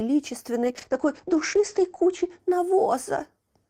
величественной, такой душистой кучи навоза.